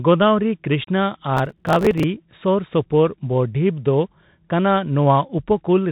ᱜᱳᱫᱟᱵᱚᱨᱤ, ᱠᱨᱤᱥᱱᱟ ᱟᱨ ᱠᱟᱵᱮᱨᱤ ᱥᱳᱨ ᱥᱳᱯᱳᱨ ᱵᱚᱼᱰᱷᱤᱯ ᱫᱚ ᱠᱟᱱᱟ ᱱᱚᱣᱟ ᱩᱯᱚᱠᱩᱞ